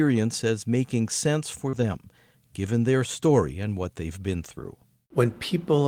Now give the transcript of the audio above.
as making sense for them, given their story and what they've been through. When people